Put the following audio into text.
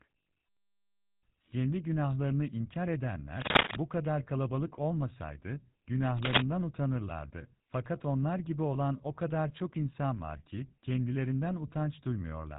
Kendi günahlarını inkar edenler, bu kadar kalabalık olmasaydı, Günahlarından utanırlardı. Fakat onlar gibi olan o kadar çok insan var ki kendilerinden utanç duymuyorlar.